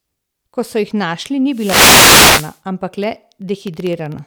Ko so jo našli ni bila poškodovana, ampak le dehidrirana.